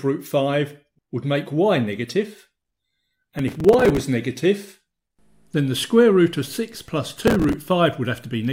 root 5 would make y negative, and if y was negative, then the square root of 6 plus 2 root 5 would have to be